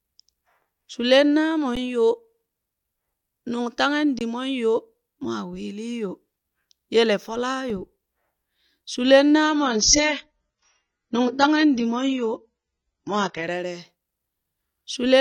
shulen naamon yo, nungtanghen dimon yo, mwaa wiili yo, yele folaa yo, shulen naamon she, nungtaahen dimon yo, mwaa kerere, shulen